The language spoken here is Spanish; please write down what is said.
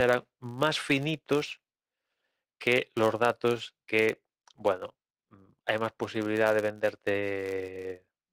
eran más finitos que los datos que, bueno, mm, hay más posibilidad de venderte